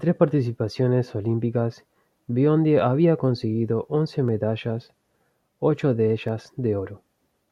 tres participaciones olímpicas Biondi había conseguido once medallas, ocho de ellas de oro.